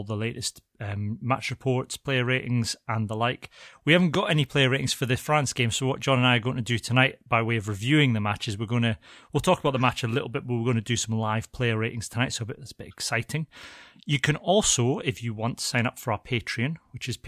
the latest um, match reports, player ratings, and the like. We haven't got any player ratings for the France game, so what John and I are going to do tonight, by way of reviewing the match, is we're going to we'll talk about the match a little bit, but we're going to do some live player ratings tonight, so it's a bit exciting. You can also, if you want, sign up for our Patreon, which is